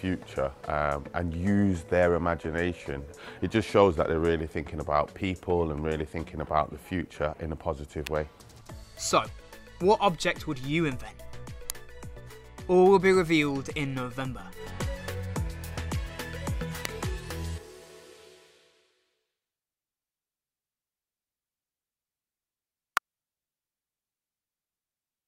future um, and use their imagination. It just shows that they're really thinking about people and really thinking about the future in a positive way. So, what object would you invent? All will be revealed in November.